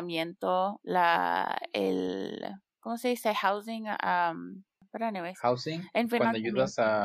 financiamiento, la, el, ¿cómo se dice? Housing, um, pero Housing, cuando ayudas a